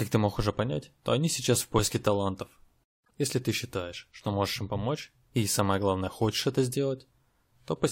Как ты мог уже понять, то они сейчас в поиске талантов. Если ты считаешь, что можешь им помочь, и самое главное, хочешь это сделать, то